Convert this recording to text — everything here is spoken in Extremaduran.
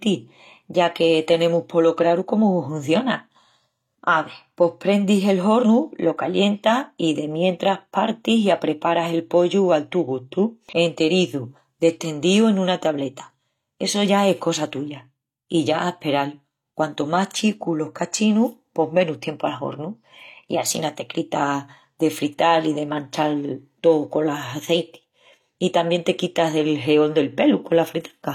que ya tenemus polo craru comu hunciona. Ave, pos prendis el hornu, lo calientas i demientras partis i apreparas el pollu al tu gustu. Enterizu, destendíu en una tableta, essu ya es cosa tuya. I ya a asperal, quantu más chicus los cachinus pos menos tiempu al hornu. I assina te quitas de frital i de manchal tó cola azeiti, i tamién te quitas del heol del pelu cola fritanga.